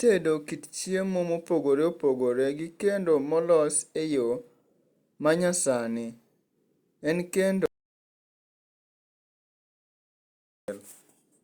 itedo kit chiemo mopogore opogore gi kendo molos e yoo ma nyasani. En kendo